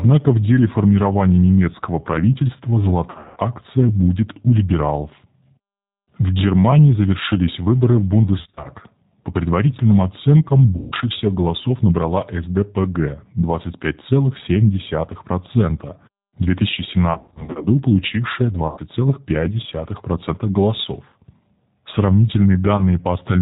Однако в деле формирования немецкого правительства золотая акция будет у либералов. В Германии завершились выборы в Бундестаг. По предварительным оценкам больше всех голосов набрала СДПГ – 25,7%, в 2017 году получившая 20,5% голосов – Сравнительные данные по остальным